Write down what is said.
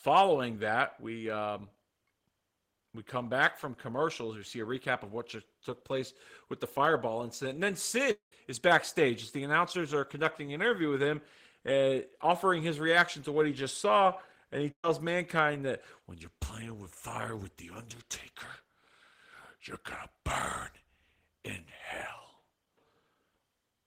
following that, we um, we come back from commercials. We see a recap of what took place with the fireball incident. And then Sid is backstage as the announcers are conducting an interview with him, uh, offering his reaction to what he just saw. And he tells mankind that when you're playing with fire with the Undertaker, you're gonna burn in hell.